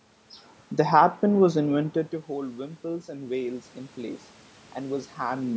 The hatpin was invented to hold wimples and veils in place, and was handmade.